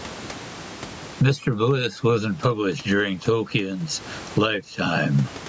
"Mr. Bliss" wasn't published during Tolkien's lifetime.